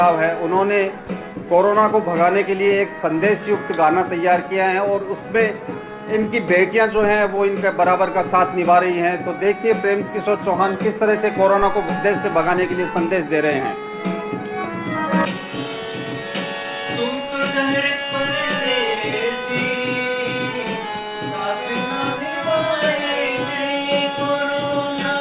है उन्होंने कोरोना को भगाने के लिए एक संदेश युक्त गाना तैयार किया है और उसमें इनकी बेटियां जो हैं वो इनके बराबर का साथ निभा रही हैं तो देखिए प्रेम किशोर चौहान किस तरह से कोरोना को देश से भगाने के लिए संदेश दे रहे हैं